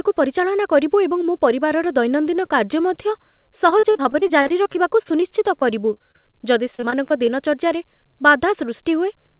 ପରିଚାଳନା କରିବୁ ଏବଂ ମୋ ପରିବାରର ଦୈନନ୍ଦିନ କାର୍ଯ୍ୟ ମଧ୍ୟ ସହଜ ଭାବରେ ଜାରି ରଖିବାକୁ ସୁନିଶ୍ଚିତ କରିବୁ। ଯଦି ସେମାନଙ୍କ ଦିନଚର୍ଯ୍ୟାରେ ବାଧା ସୃଷ୍ଟି ହୁଏ,